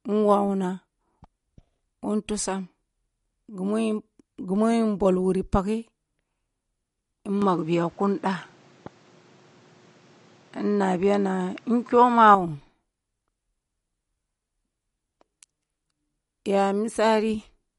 nwawu na ɓoh nshakli bamburum ba nwawu na ɓoh ntursam ghi mu yin ghi mu ying paghe nmagbiya kun dah nnabiya ma nkyomawun, ya misari